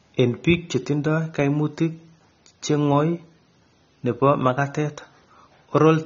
En biik chetindo kaimutik che ngoy nebo makatet, oral